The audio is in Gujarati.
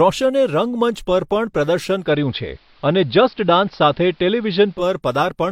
રોશને રંગમંચ પર પણ પ્રદર્શન કર્યું છે અને 'જસ્ટ ડાન્સ' સાથે ટેલિવિઝન પર પદાર્પણ